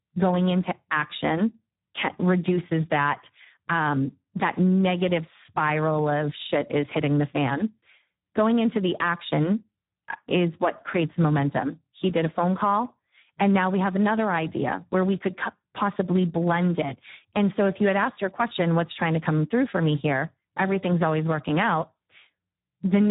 going into action can, reduces that um, that negative spiral of shit is hitting the fan. Going into the action uh, is what creates momentum. He did a phone call, and now we have another idea where we could co- possibly blend it. And so, if you had asked your question, what's trying to come through for me here? Everything's always working out. The